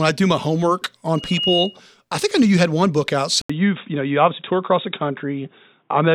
when I do my homework on people. I think I knew you had one book out. So you've, you know, you obviously tour across the country. I met